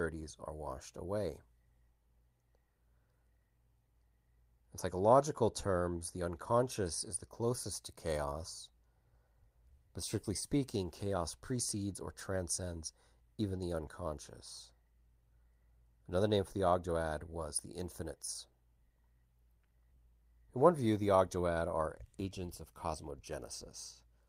purities are washed away. In psychological terms, the unconscious is the closest to chaos, but strictly speaking, chaos precedes or transcends even the unconscious. Another name for the Ogdoad was the infinites. In one view, the Ogdoad are agents of cosmogenesis.